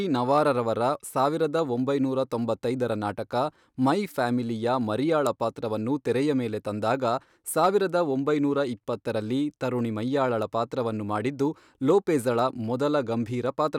ನವಾರವರ ಸಾವಿರದ ಒಂಬೈನೂರ ತೊಂಬತ್ತೈದರ ನಾಟಕ, ಮೈ ಫ್ಯಾಮಿಲಿ ಯ ಮರಿಯಾಳ ಪಾತ್ರವನ್ನು ತೆರೆಯ ಮೇಲೆ ತಂದಾಗ ಸಾವಿರದ ಒಂಬೈನೂರ ಇಪ್ಪತ್ತರಲ್ಲಿಯ ತರುಣಿ ಮೈಯಾಳಳ ಪಾತ್ರವನ್ನು ಮಾಡಿದ್ದು ಲೋಪೆಜ಼ಳ ಮೊದಲ ಗಂಭೀರ